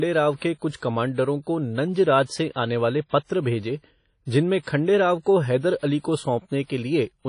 राव के कुछ कमांडरों को नंजराज से आने वाले पत्र भेजे, जिनमे खँडे राव को हैदर अली को सौंपने के लिए